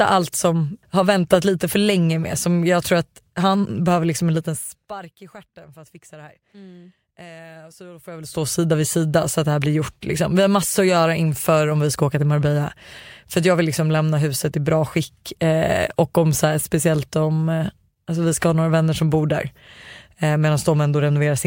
allt som har väntat lite för länge med. Som jag tror att han behöver liksom en liten spark i stjärten för att fixa det här. Mm. Eh, så då får jag väl stå sida vid sida så att det här blir gjort. Liksom. Vi har massor att göra inför om vi ska åka till Marbella. För jag vill liksom lämna huset i bra skick eh, och om så här, speciellt om eh, alltså vi ska ha några vänner som bor där eh, medan de ändå renoverar sin